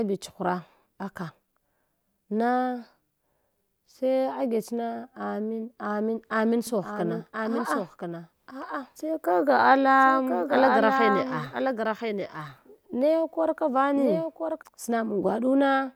tshara aka na se agets na amin amin amin so hkna apa se kawai ga alam ala grahine ah uh ne kon ka vani? Snamung gwaduna